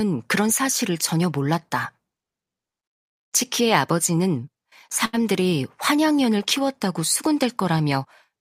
그런 사실을 전혀 몰랐다. 치키의 아버지는 사람들이 환양연을 키웠다고 수군될 거라며